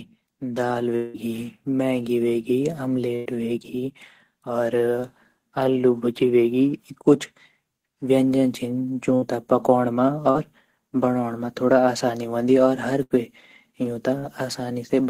दाल वेगि मैगी वेगी ऑमलेट वेगी अर आलू भुज्जी वेगी यु कुछ व्यंजन छिन जून्ते पाकोन्ड मा अर बनोंड मा थोड़ा आसानी वोन्दि और हर क्वे युते आसानी से